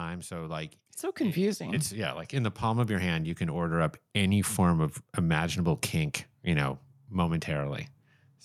time. So like so confusing. It, it's yeah, like in the palm of your hand, you can order up any form of imaginable kink, you know, momentarily.